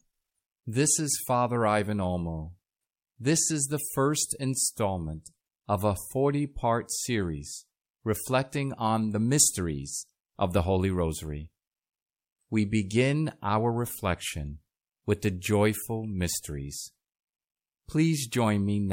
This is Father Ivan Olmo. This is the first installment of a 40 part series reflecting on the mysteries of the Holy Rosary. We begin our reflection with the joyful mysteries. Please join me